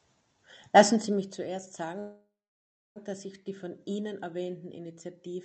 Lassen Sie mich zuerst sagen, dass ich die von Ihnen erwähnten Initiativen